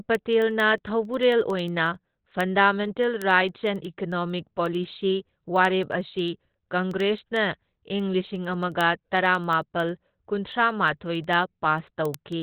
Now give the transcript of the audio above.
ꯄꯇꯦꯜꯅ ꯊꯧꯕꯨꯔꯦꯜ ꯑꯣꯢꯅ, fundamental rights and economic policy ꯋꯥꯔꯦꯞ ꯑꯁꯤ ꯀꯪꯒ꯭ꯔꯦꯁꯅ ꯏꯪ ꯂꯤꯁꯤꯡ ꯑꯃꯒ ꯇꯔꯥꯃꯥꯄꯜ ꯀꯨꯟꯊ꯭ꯔꯥꯃꯥꯊꯣꯢꯗ ꯄꯥꯁ ꯇꯧꯈꯤ꯫